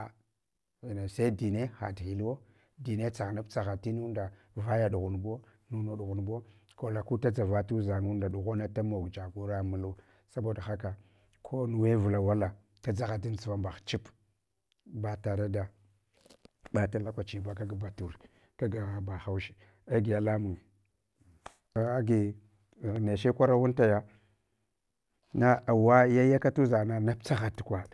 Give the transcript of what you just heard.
sai dine hatu ghuhuwo, dine tsaghabtsagha timunda vaya ɗughambuwo, munu dughanbuwo fila guda dʒava tuʒan ganda dughana da mag jogora mulwa saboda haka ko hwe vulawala da dʒagha dan dʒuvan bagh chip batareda bata lokaciba kag bature, kaga bahaushe, agi alamun aagi neche kwarawantaya, na awa yayaka hdʒan ngna anabtsaghat